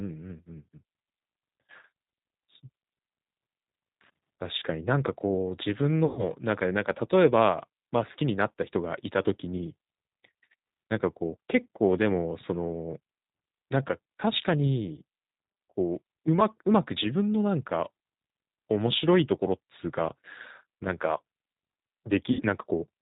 うんうん。確かになんかこう、自分の中でなんか例えば、まあ好きになった人がいた時に、なんかこう、結構でも、その、なんか確かに、こう、うまく、うまく自分のなんか、面白いところっつうか、なんか、でき、なんかこ